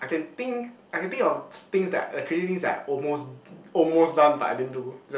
I can think I can think of things that like crazy things that I almost almost done but I didn't do